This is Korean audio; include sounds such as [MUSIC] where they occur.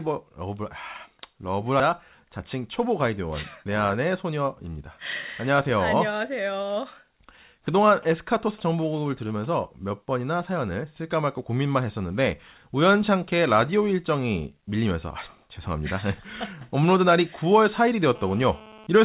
러브 러브라이버이자 자칭 초보 가이드 원 내안의 소녀입니다. 안녕하세요. 안녕하세요. 그동안 에스카토스 정보곡을 들으면서 몇 번이나 사연을 쓸까 말까 고민만 했었는데 우연찮게 라디오 일정이 밀리면서 아, 죄송합니다. [LAUGHS] 업로드 날이 9월 4일이 되었더군요. 이럴